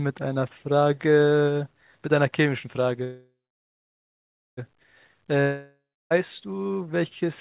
mit einer Frage, mit einer chemischen Frage. Ähm, weißt du, welches